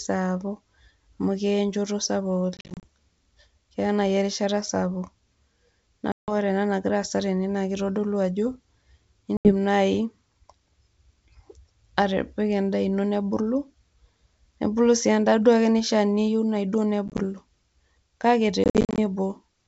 sapuk amu keya enchoto sapuk amu keya nai erishata sapuk